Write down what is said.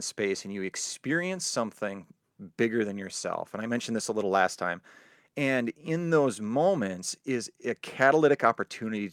space and you experience something bigger than yourself. And I mentioned this a little last time. And in those moments is a catalytic opportunity